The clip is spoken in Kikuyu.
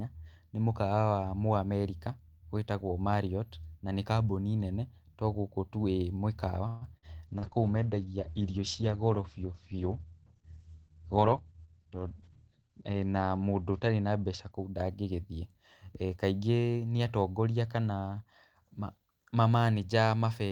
nĩ mũkawa wa mũAmerika wĩtagwo Marriot, na nĩ kambũni nene to gũkũ tu ĩ mũkawa. Na kũu mendagia irio cia goro biũ biũ, goro na mũndũ ũtarĩ na mbeca kũu ndangĩgĩthiĩ. Kaingĩ nĩ atongoria kana mamanĩnja a mabengi